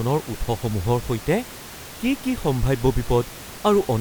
উৎসসমূহৰ সৈতে কি কি সম্ভাব্য বিপদ আৰু